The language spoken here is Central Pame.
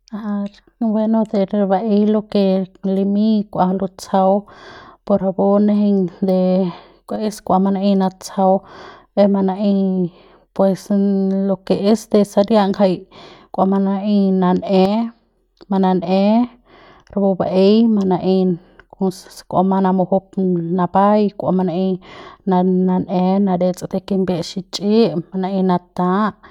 A bueno de baei lo ke limiñ kua lutsjau pu rapu nejeiñ de es kua manaei de natsjau manaei pues es lo ke es de saria ngjai kua manei nan'e manan'e rapu baei y manaei pus se kua bumang namujul napaiñ kua manaei nan'e manadets de kimbiep xichi'i manaei nata